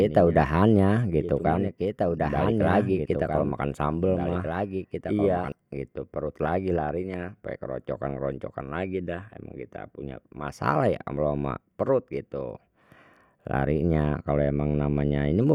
ininya ya cuma ya kita udah hanya gitu kan balik lagi kita kalau makan sambal mah, iya gitu perut lagi larinya kayak kerocokan kerocokan lagi dah emang kita punya masalah ya amploma perut gitu larinya kalau memang namanya ini mah